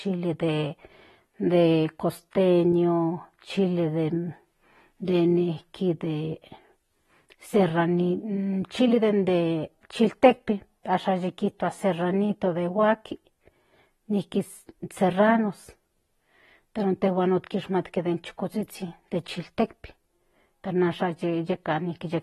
chili de costeño chili de nejki serranito in chii de chiltekpin ashan yi kin tua serranito de huaski nijki serranos pero intejuan okishmatiaya de chukozhizhin den chiltekpin ashan yeka yi